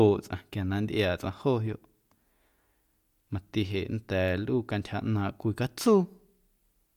tsꞌaⁿ quiana nntꞌiaaꞌ tsꞌaⁿ jooyoꞌ mati jeꞌ nnda̱a̱ nlꞌuu cantyja ꞌnaaⁿꞌ cwii catsuu